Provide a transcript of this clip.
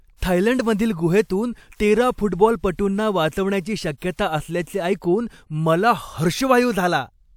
थायलंडमधील गुहेतून तेरा फुटबॉलपटूंना वाचवण्याची शक्यता असल्याचे ऐकून मला हर्षवायू झाला.